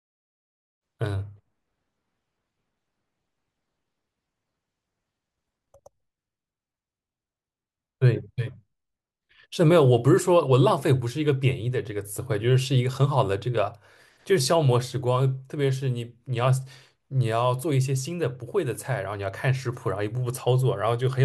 嗯，对对，是没有，我不是说我浪费，不是一个贬义的这个词汇，就是是一个很好的这个，就是消磨时光。特别是你你要你要做一些新的不会的菜，然后你要看食谱，然后一步步操作，然后就很